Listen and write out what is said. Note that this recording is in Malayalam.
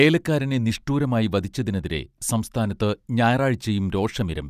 വേലക്കാരനെ നിഷ്ഠൂരമായി വധിച്ചതിനെതിരെ സംസ്ഥാനത്ത് ഞായറാഴ്ചയും രോഷമിരമ്പി